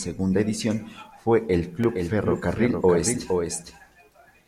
segunda edición fue el Club Ferro Carril Oeste.